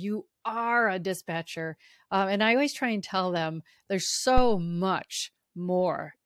You are a dispatcher. Um, and I always try and tell them there's so much more